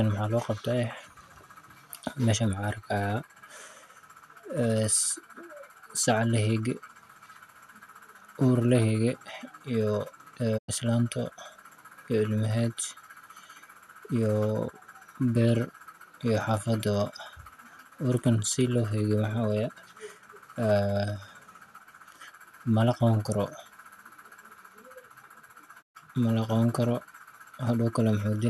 waxaa lo qabtaa, ee meeshan waxan arkaahaya ee saac lahegee, oor lahege iyo islaanto iyo ilmaaheed, iyo beer iyo xafado, orkaan sii lo hegee waxaa wayee, ee malaqawan karo, hadow kalee wuxuu